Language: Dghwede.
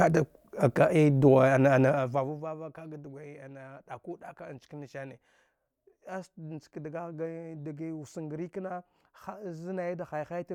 dgwai ana ana vavu-vava ka’a ga dgwai ana ɗaku ɗak nchkani sani as nehki dgah gi dag wus ngri kna ha’a zanai da hai-hai ta